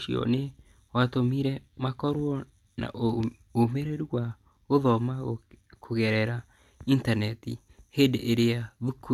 ũcio nĩ watũmire makorũo na ũmĩrĩru wa gũthoma kũgerera intaneti hĩndĩ ĩrĩa thukuru